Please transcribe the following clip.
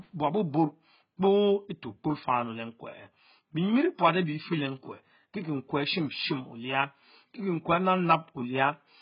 buab o'borr kpoh etuoh ofahr le n'kweh ehh benyin berie puat abie efehle nkwerk kikie naweh an tshim. shim oliah, wie nkwen anabnab olias